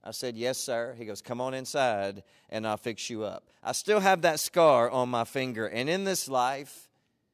I said, Yes, sir. He goes, Come on inside and I'll fix you up. I still have that scar on my finger. And in this life,